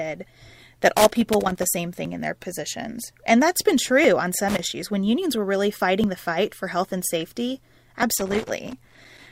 that all people want the same thing in their positions. And that's been true on some issues. When unions were really fighting the fight for health and safety, Absolutely.